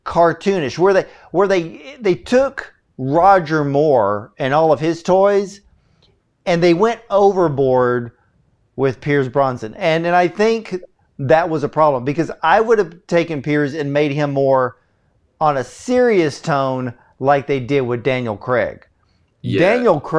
cartoonish. Where they where they they took Roger Moore and all of his toys, and they went overboard with Pierce Brosnan. And and I think that was a problem because I would have taken Pierce and made him more on a serious tone like they did with Daniel Craig. Yeah. Daniel